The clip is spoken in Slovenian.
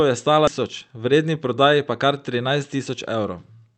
je stala tisoč, v redni prodaji pa kar trinajst tisoč evrov.